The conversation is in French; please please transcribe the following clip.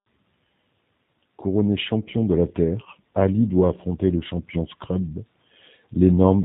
Couronné champion de la Terre, Ali doit affronter le champion scrubb, l'énorme